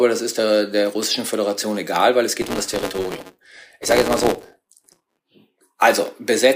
das ist der, der russischen Föderation egal, weil es geht um das Territorium. Ich sage jetzt mal so, also besetzen